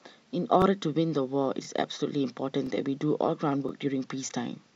in order to win the war it's absolutely important that we do all the groundwork during peacetime